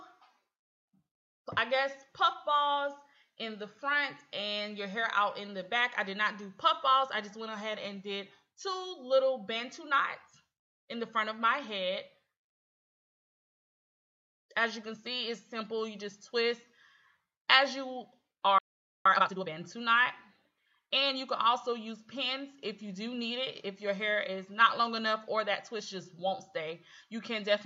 I guess, puff balls in the front and your hair out in the back. I did not do puff balls. I just went ahead and did two little bantu knots in the front of my head. As you can see, it's simple. You just twist as you are about to do a bantu knot. And you can also use pins if you do need it. If your hair is not long enough or that twist just won't stay, you can definitely